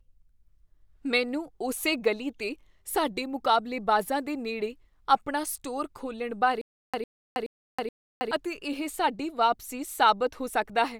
ਮੈਨੂੰ ਉਸੇ ਗਲੀ 'ਤੇ ਸਾਡੇ ਮੁਕਾਬਲੇਬਾਜ਼ਾਂ ਦੇ ਨੇੜੇ ਆਪਣਾ ਸਟੋਰ ਖੋਲ੍ਹਣ ਬਾਰੇ ਅਤੇ ਇਹ ਸਾਡੀ ਵਾਪਸੀ ਸਾਬਤ ਹੋ ਸਕਦਾ ਹੈ।